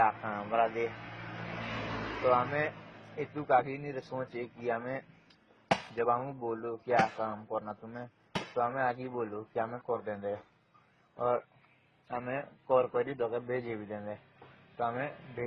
अच्छे से सोचनो